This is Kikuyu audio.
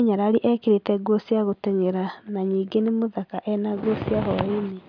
nyarari ekerĩte nguo cia gũtengera na nige nĩ muthaka e na ngũo cia hwainĩ.